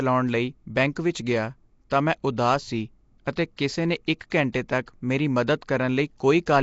ਚਲਾਉਣ ਲਈ ਬੈਂਕ ਵਿੱਚ ਗਿਆ ਤਾਂ ਮੈਂ ਉਦਾਸ ਸੀ ਅਤੇ ਕਿਸੇ ਨੇ ਇੱਕ ਘੰਟੇ ਤੱਕ ਮੇਰੀ ਮਦਦ ਕਰਨ ਲਈ ਕੋਈ ਕਾਹਲੀ